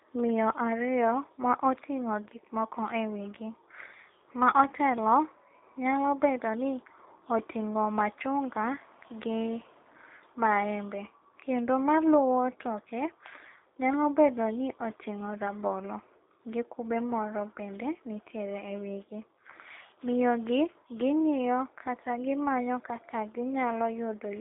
miyo ariyo ma oting'o gik moko ewigi. Ma otelo nyalo bedoni oting'o machunga gi maembe. Kendo maluowo toke, nyalo bedo ni oting'o rabolo gi kube moro bende nitiere ewigi. Miyogi ging'iyo kata gimanyo kaka ginyalo yudo